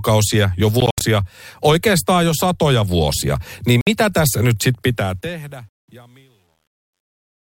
kuukausia, jo vuosia, oikeastaan jo satoja vuosia. Niin mitä tässä nyt sitten pitää tehdä ja milloin ja ennen